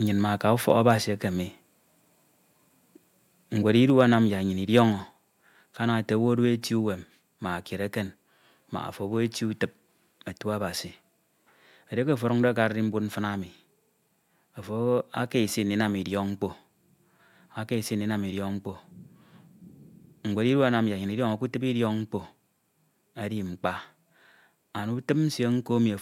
nnyin mmaka ufọk Abasi eke mi, ñwed idu anam yak nnyin idiọñọ ke ana ete owu odu eti uwem ma kied eken mak ofo obo eti utip otu Abasi. Edieke ofo ọduñde ke arimbud mfin emi, afo akisi ndinam idiɔk mkpo, ñwed idu anam yak nnyin idiọñọ k’utip idiọk mkpo edi mkpa, andutip nsie emi nko